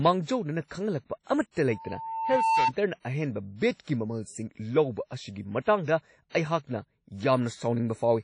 ꯃꯥꯡꯖꯧꯅꯅ ꯈꯪꯍꯜꯂꯛꯄ ꯑꯃꯠꯇ ꯂꯩꯇꯅ ꯍꯦꯜꯊ ꯁꯦꯟꯇꯔꯅ ꯑꯍꯦꯟꯕ ꯕꯦꯗꯀꯤ ꯃꯃꯜꯁꯤꯡ ꯂꯧꯕ ꯑꯁꯤꯒꯤ ꯃꯇꯥꯡꯗ ꯑꯩꯍꯥꯛꯅ ꯌꯥꯝꯅ ꯁꯥꯎꯅꯤꯡꯕ ꯐꯥꯎꯋꯤ